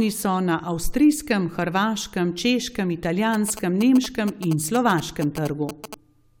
so na avstrijskem, hrvaškem, češkem, italijanskem, nemškem in slovaškem trgu.